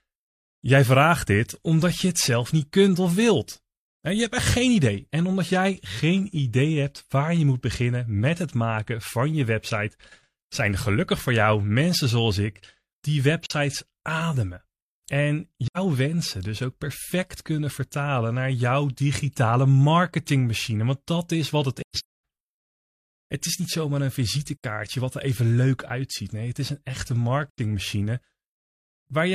jij vraagt dit omdat je het zelf niet kunt of wilt je hebt echt geen idee. En omdat jij geen idee hebt waar je moet beginnen met het maken van je website, zijn er gelukkig voor jou mensen zoals ik die websites ademen. En jouw wensen dus ook perfect kunnen vertalen naar jouw digitale marketingmachine, want dat is wat het is. Het is niet zomaar een visitekaartje wat er even leuk uitziet. Nee, het is een echte marketingmachine waar